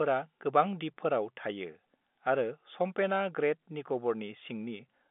गोबां द्वीपफोराव थायो, आरो शम्पेना ग्रेट निक'बरनि सिंनि